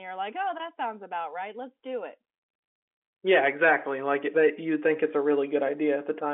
you're like, "Oh, that sounds about right. Let's do it." Yeah, exactly. Like that you'd think it's a really good idea at the time